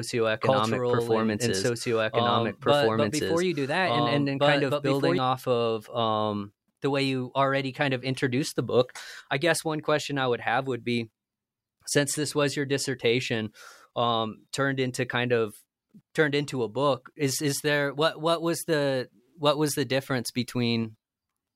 cultural and, and socioeconomic performances. Um, but but before you do that, and and kind of building off of um, the way you already kind of introduced the book, I guess one question I would have would be, since this was your dissertation, um, turned into kind of turned into a book, is is there what what was the what was the difference between